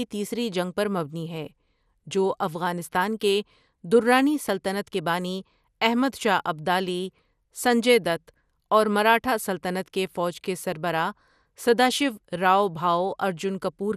تیسری جنگ پر مبنی ہے ، جو افٖغانستان کے درانی سلطنت کے بانی احمد شاہ ابدالی سنجے دت اور مراٹھہ سلطنت کے فوج کے سربراہ سداشو راؤ بھاؤ اردجن کپور